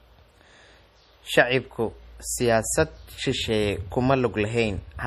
Shicibku siyaasad shisheeye kuma lug lahayn.